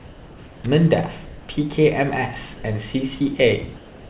Mindef P K M S and C C A